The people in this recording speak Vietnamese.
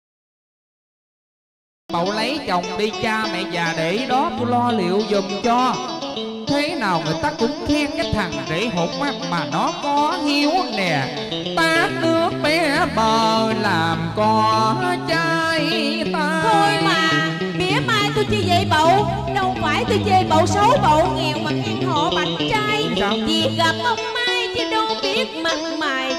bậu lấy chồng đi cha mẹ già để đó tôi lo liệu dùm cho thế nào người ta cũng khen cái thằng rể hụt mà nó có hiếu nè ta nước bé bờ làm có trai ta thôi mà mía mai tôi chê vậy bậu đâu phải tôi chê bậu xấu bậu nghèo mà khen họ bạch trai gì gặp ông mai chứ đâu biết mặt mày